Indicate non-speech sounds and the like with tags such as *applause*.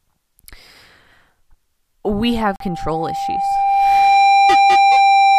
We have control issues. *laughs*